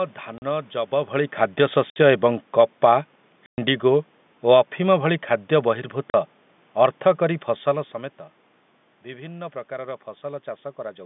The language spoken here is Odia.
ଧାନ, ଯବ ଭଳି ଖାଦ୍ୟଶସ୍ୟ ଏବଂ କପା, ଇଣ୍ଡିଗୋ ଓ ଅଫିମ ଭଳି ଖାଦ୍ୟ ବହିର୍ଭୂତ ଅର୍ଥକରୀ ଫସଲ ସମେତ ବିଭିନ୍ନ ପ୍ରକାରର ଫସଲ ଚାଷ କରାଯାଉଥିଲା